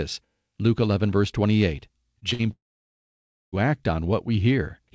Luke 11, verse 28. James act on what we hear.